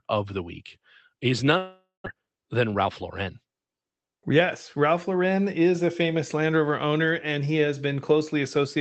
of the week is none than Ralph Lauren. Yes, Ralph Lauren is a famous Land Rover owner, and he has been closely associated